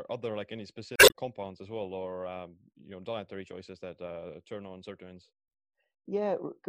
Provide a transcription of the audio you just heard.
other like any specific compounds as well, or um, you know dietary choices that uh, turn on certain? Yeah,